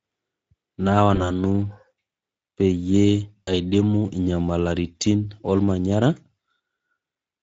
naawa nanu peyie aidimuu inyamaliritin olmanyara